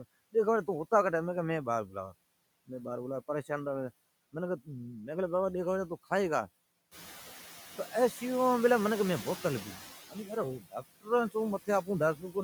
ڈی خبر تو ھتا کٹھی مین کیلی مین اتھی باھر ابھلا ھتا۔ مین بابین کیلی تون کھائی کا ھمین اء سی یوم بیلی ھون، منین کیلی مین بوتل پین۔ ھمین اپون ڈاکٹرران سون متھی ڈاکٹرر کونی